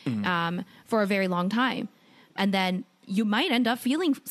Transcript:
mm-hmm. um, for a very long time, and then you might end up feeling